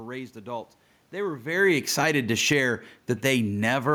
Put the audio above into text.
raised adults. They were very excited to share that they never